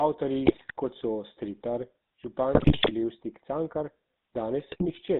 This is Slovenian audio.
avtorjih, kot so Stritar, Župančič, Levstik, Cankar, danes nihče